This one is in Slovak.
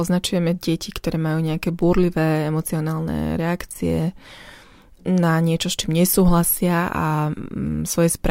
označujeme deti, ktoré majú nejaké búrlivé emocionálne reakcie na niečo, s čím nesúhlasia a mm, svoje